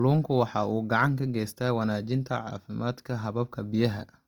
Kalluunku waxa uu gacan ka geystaa wanaajinta caafimaadka hababka biyaha.